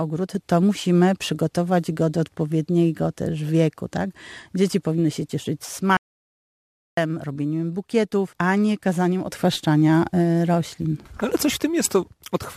ogród, to musimy przygotować go do odpowiedniego też wieku, tak? Dzieci powinny się cieszyć smakiem, kolorem, robieniem bukietów, a nie kazaniem odchwaszczania y, roślin. No ale coś w tym jest, to